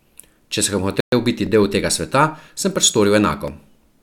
Če sem hotel biti del tega sveta, sem pač storil enako.